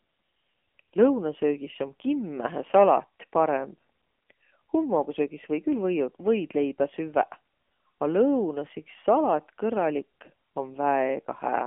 Lõunõsöögis om kimmähe salat parõmb. Hummogusöögis või külh võiu- võidleibä süvväq, a lõunõs iks salat kõrralik om väega hää.